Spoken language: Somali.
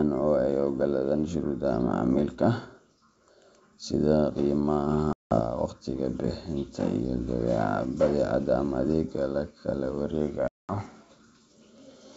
oo ay oggolaadaan shuruudaha macaamilka, sida qiimaha, waqtiga bixinta, iyo badeecada ama adeegga la kala wareegayo.